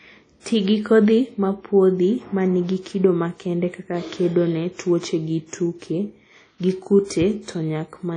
Tii gi kodhi mopuodhi manigi kido makende kaka kedo ne tuoche gi kute to nyak